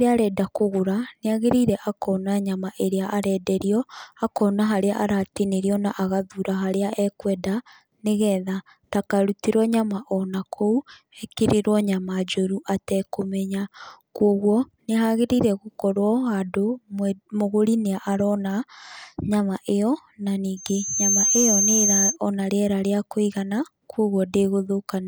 arenda kũgũra, nĩ agĩrĩire akona nyama ĩrĩa arenderio, akona harĩa aratinĩrio na agathuura harĩa ekwenda, nĩgetha, ndakarutĩrwo nyama onakũu, ekĩrĩrwo nyama njũru atekũmenya. Kũguo, nĩ hagĩrĩire gũkorwo handũ mũgũri nĩ arona, nyama ĩyo, na ningĩ, nyama ĩyo nĩ ĩraona rĩera rĩa kũigana, kũguo ndĩgũthũka